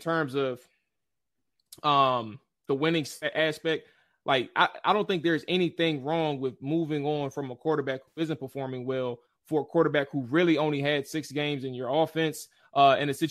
terms of um, the winning st- aspect. Like I, I don't think there's anything wrong with moving on from a quarterback isn't performing well for a quarterback who really only had six games in your offense uh, in a